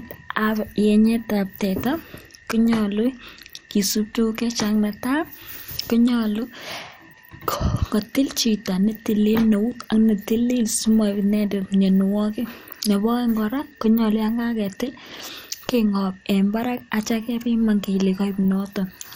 yenyetab teta konyolu kisub tuguk che chang, ne tai: konyolu kotil chito ne tilil eut ak ne tilil asi moib inendet minawogik. Nebo oeng kora konyolu yon kagetil, keng'ob en barak ak ityo kebiman kele koib noton.